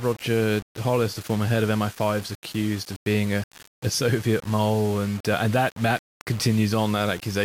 Roger Hollis, the former head of MI5, is accused of being a, a Soviet mole, and uh, and that that continues on that accusation